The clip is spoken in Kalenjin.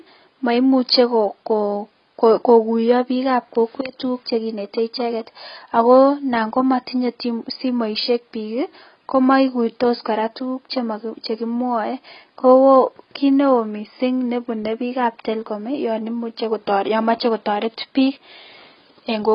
maimuchei kokuyo biikab kokwet tuguk che kinetei icheket ako tap matinyei simoishek biik komaikuitos kora tuguk chekimwoe ko kiit neo misiing nebunei biikab Telkom yon mochei kotoret biik eng